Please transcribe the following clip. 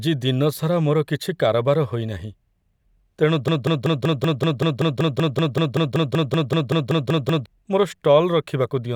ଆଜି ଦିନସାରା ମୋର କିଛି କାରବାର ହୋଇନାହିଁ, ତେଣୁ ମୋର ଷ୍ଟଲ୍‌ ରଖିବାକୁ